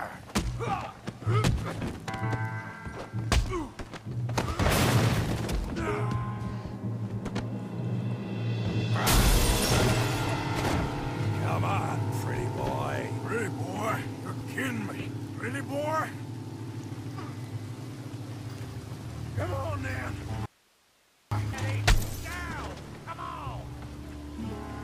guy! Come on, pretty boy. Pretty boy? You're kidding me. Pretty boy? Come on, then.